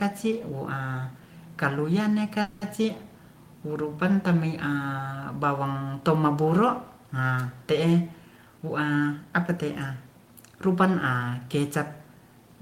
kaci wu'a kalu ya ne'kaci wurupantamei'a bawang tomaburo a te'e wu'a apate'a rupan'a kecap